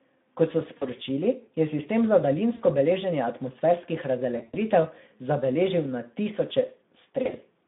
Kot so sporočili, je sistem za daljinsko beleženje atmosferskih razelektritev zabeležil na tisoče strel.